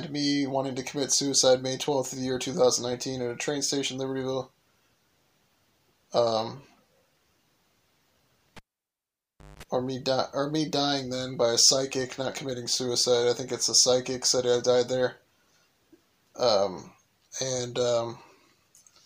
me wanting to commit suicide May 12th of the year 2019 at a train station, Libertyville. Um, or me die, or me dying then by a psychic, not committing suicide. I think it's a psychic said I died there. Um, and um,